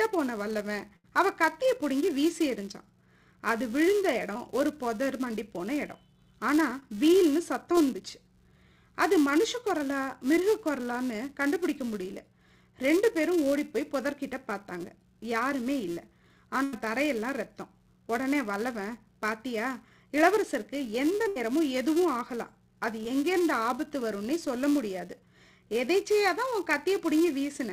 போன வல்லவன் அவ கத்தியை பிடுங்கி வீசி எறிஞ்சான் அது விழுந்த இடம் ஒரு புதர் மண்டி போன இடம் ஆனால் வீல்னு சத்தம் இருந்துச்சு அது மனுஷ குரலா மிருக குரலான்னு கண்டுபிடிக்க முடியல ரெண்டு பேரும் ஓடி போய் புதர்கிட்ட பார்த்தாங்க யாருமே இல்லை ஆனால் தரையெல்லாம் ரத்தம் உடனே வல்லவன் பாத்தியா இளவரசருக்கு எந்த நேரமும் எதுவும் ஆகலாம் அது எங்கேருந்து ஆபத்து வரும்னே சொல்ல முடியாது எதைச்சியாக தான் உன் கத்தியை பிடுங்கி வீசினேன்